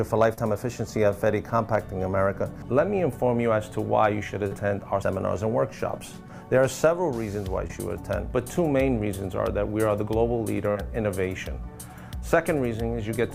for Lifetime Efficiency at Fette Compacting America, let me inform you as to why you should attend our seminars and workshops. There are several reasons why you should attend, but two main reasons are that we are the global leader in innovation Second reason is you get